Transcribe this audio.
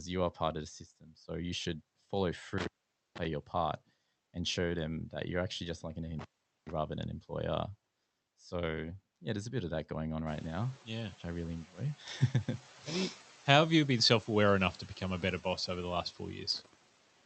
you are part of the system. So you should follow through your part and show them that you're actually just like an rather than an employer. So yeah, there's a bit of that going on right now. Yeah. Which I really enjoy. How have you been self aware enough to become a better boss over the last four years? think